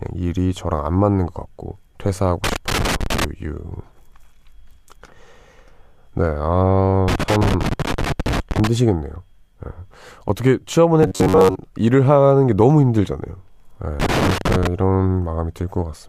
일이 저랑 안 맞는 것 같고 퇴사하고 싶어요. 유유. 네, 아, 참 힘드시겠네요. 네. 어떻게 취업은 했지만 일을 하는 게 너무 힘들잖아요. 네, 그럴 때 이런 마음이 들 것 같습니다.